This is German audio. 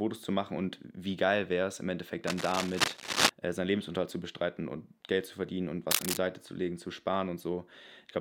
Fotos zu machen und wie geil wäre es im Endeffekt dann damit, äh, seinen Lebensunterhalt zu bestreiten und Geld zu verdienen und was an die Seite zu legen, zu sparen und so. Ich glaube,